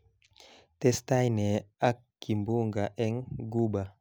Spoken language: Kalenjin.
Testai nee ak Kimbunga eng Ghuba